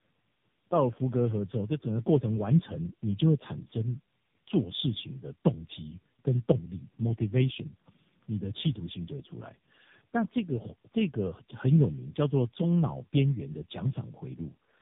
到了福格河之后，这整个过程完成，你就会产生做事情的动机跟动力 （motivation），你的企图心就会出来。那这个这个很有名，叫做中脑边缘的奖赏回路，